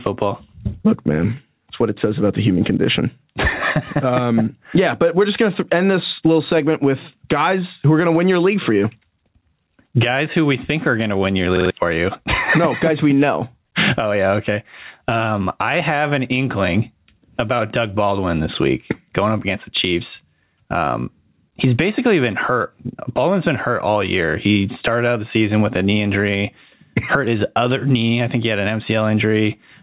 football. Look, man, that's what it says about the human condition. um, yeah, but we're just going to th- end this little segment with guys who are going to win your league for you. Guys who we think are going to win your league for you. no, guys we know. Oh, yeah. Okay. Um, I have an inkling about Doug Baldwin this week going up against the Chiefs. Um, he's basically been hurt. Baldwin's been hurt all year. He started out the season with a knee injury hurt his other knee. I think he had an MCL injury